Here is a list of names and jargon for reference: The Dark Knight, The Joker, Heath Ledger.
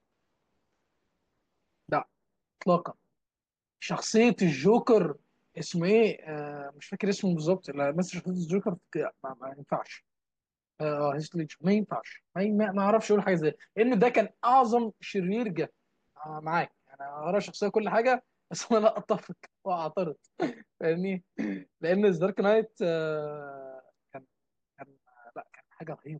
لا اطلاقا شخصيه الجوكر اسمه ايه آه مش فاكر اسمه بالظبط لا مثل شخصيه الجوكر في- ما, ما ينفعش اه آه، هيث ليدجر ما ينفعش ما, ما ما اعرفش اقول حاجه زي كده. لان ده كان اعظم شرير جه آه معاك يعني انا ارى شخصيه كل حاجه بس انا لا اتفق واعترض فاهمني لان ذا دارك نايت آه كان كان لا كان حاجه رهيبه